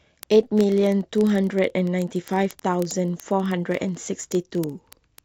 eight million two hundred and ninety five thousand four hundred and sixty two